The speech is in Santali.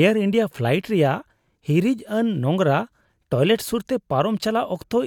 ᱮᱭᱟᱨ ᱤᱱᱰᱤᱭᱟ ᱯᱷᱞᱟᱭᱤᱴ ᱨᱮᱭᱟᱜ ᱦᱤᱨᱤᱡᱽᱟᱱ ᱟᱨ ᱱᱳᱝᱨᱟ ᱴᱚᱭᱞᱮᱴ ᱥᱩᱨᱛᱮ ᱯᱟᱨᱚᱢ ᱪᱟᱞᱟᱜ ᱚᱠᱛᱚ